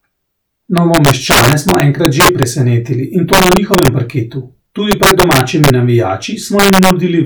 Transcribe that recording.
Novomeščane smo enkrat že presenetili in to na njihovem parketu, tudi pred domačimi navijači smo jim nudili